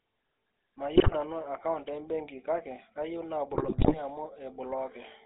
mayieu nanu account e benki kake kayieu naabolokini amu eiblokee